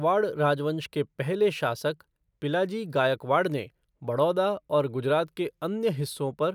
राजवंश के पहले शासक पिलाजी गायकवाड़ ने बड़ौदा और गुजरात के अन्य हिस्सों पर